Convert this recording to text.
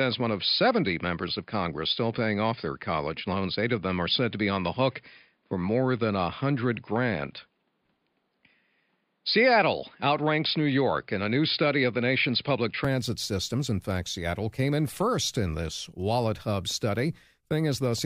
one of seventy members of Congress still paying off their college loans, eight of them are said to be on the hook for more than a hundred grand. Seattle outranks New York in a new study of the nation's public transit systems. In fact, Seattle came in first in this Wallet Hub study. Thing is, though,